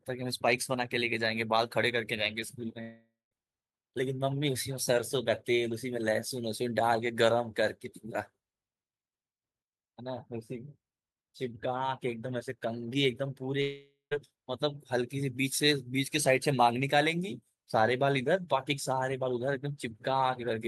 लगता है कि हम स्पाइक्स बना के लेके जाएंगे बाल खड़े करके जाएंगे स्कूल में लेकिन मम्मी उसी में सरसों का तेल उसी में लहसुन वहसुन डाल के गरम करके पूरा है ना उसी में चिपका के एकदम ऐसे कंघी एकदम पूरे मतलब हल्की सी बीच से बीच के साइड से मांग निकालेंगी सारे बाल इधर बाकी के सारे बाल उधर एकदम चिपका के करके